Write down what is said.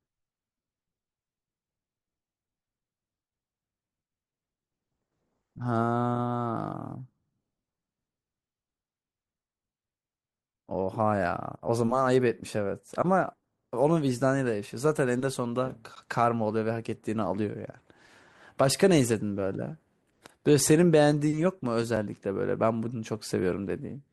Ha. Oha ya. O zaman ayıp etmiş evet. Ama onun vicdanıyla yaşıyor. Zaten eninde sonunda k- karma oluyor ve hak ettiğini alıyor yani. Başka ne izledin böyle? Böyle senin beğendiğin yok mu özellikle böyle? Ben bunu çok seviyorum dediğin.